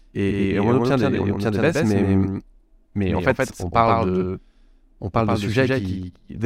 et, et on, obtient des, on obtient des baisses, mais, mais en fait on parle de on parle de sujets qui,